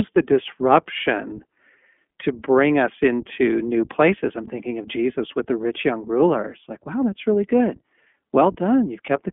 the disruption to bring us into new places. I'm thinking of Jesus with the rich young ruler. It's like, wow, that's really good. Well done. You've kept the